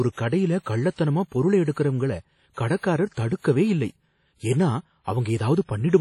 ஒரு கடையில கள்ளத்தனமா பொருள எடுக்கிறவங்களை கடைக்காரர் தடுக்கவே இல்லை, ஏன்னா அவங்க ஏதாவது